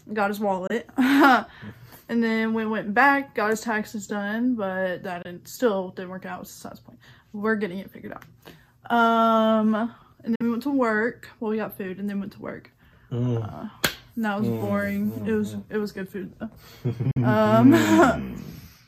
got his wallet, and then we went back, got his taxes done, but that didn't, still didn't work out. Besides the point. We're getting it figured out. Um, and we went to work. Well, we got food and then went to work. Mm. Uh, and that was mm. boring. Mm. It was mm. it was good food though. um,